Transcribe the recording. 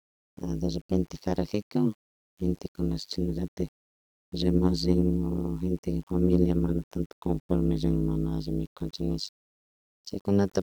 derrepente carajika gentekuna chasnallatak remash rin o gentekuna mana tanto conforme rin mana alli mikunchik nish chaykunata